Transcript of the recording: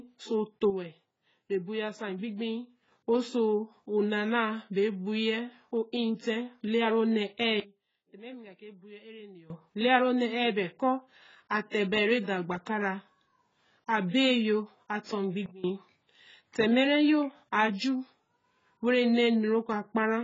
ō-so to-wey, re bol- ya nsan gbi-gbi o-so nāa-na, bol-ya o. ii ate o-lee-ya aii ru nne eār tíma bí ka ke ebol-re ni o leeya ru nne ear koō, ate baā re tor a gba-ka ra, abby yor a a tor Ngbei-ngbei, ta emere yor a-cuua, wen- re nēe-nu r ka kpa ra